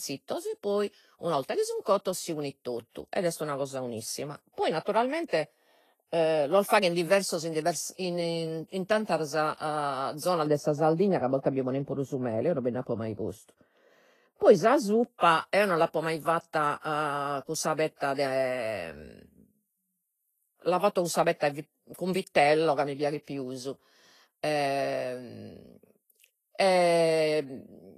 pezzittos e poi una 'olta chi sun cottos si unit totu, ed est una cosa 'onissima, poi naturalmente e los faghen diversos in in tantas zonas de sa Sardigna, ca a bortas bi ponen puru su mele, eo non bind'apo mai postu. Poi sa suppa eo non l'apo mai fatta cun sa petta de la fatto cun sa petta e cun vitello ca mi piaghet pius